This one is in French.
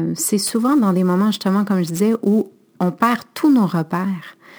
c'est souvent dans des moments, justement, comme je disais, où on perd tous nos repères.